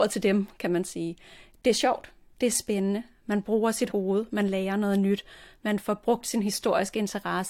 til dem, kan man sige, det er sjovt, det er spændende, man bruger sit hoved, man lærer noget nyt, man får brugt sin historiske interesse